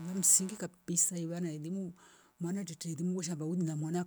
na msingi kabisa iwa na elimu maana nditichi elimu washamba umla mwana